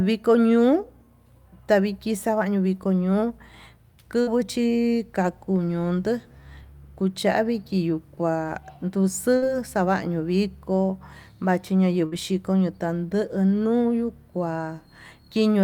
taviko ñuu taviki xañai taviko ñuu kuvuu chi ka'a, kuñondo kuchavi kiyuu kuá xavaño nduxuu xavaño viko machiña xhivi xhiko yuu tanduu nuyuu kua kiño